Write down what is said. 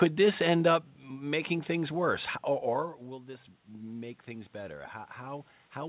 could this end up making things worse or, will this make things better how, how how will